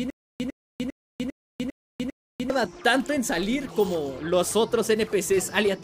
tarda tanto en salir como los otros NPCs